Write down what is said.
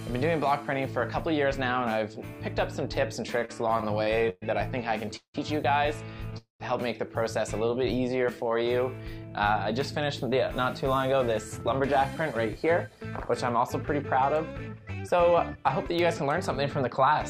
I've been doing block printing for a couple years now and I've picked up some tips and tricks along the way that I think I can teach you guys to help make the process a little bit easier for you. Uh, I just finished the, not too long ago this lumberjack print right here, which I'm also pretty proud of. So I hope that you guys can learn something from the class.